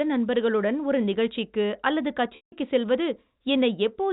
நண்பர்களுடன் ஒரு நிகழ்ச்சிக்கு அல்லது கச்சேரிக்கு செல்வது என்னை எப்போதும்